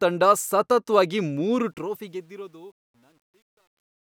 ತಂಡ ಸತತ್ವಾಗಿ ಮೂರು ಟ್ರೋಫಿ ಗೆದ್ದಿರೋದು ನಂಗ್ ಸಿಕ್ಕಾಪಟ್ಟೆ